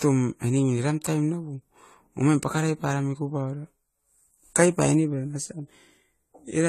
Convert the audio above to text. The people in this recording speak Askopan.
evatom ainemin eram taim nau omaim pakarai para miku para kai painip eran osan, era